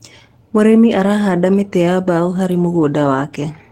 mũrĩmi arahanda mĩtĩ ya mbao harĩ mũgũnda wake